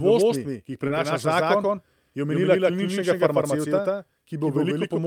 novostmi, ki jih prinaša zakon, je omenila kliničnega farmacevta, ki bo v veliko